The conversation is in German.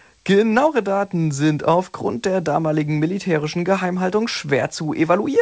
Genauere Daten sind auf Grund der damaligen militärischen Geheimhaltung schwer zu evaluieren.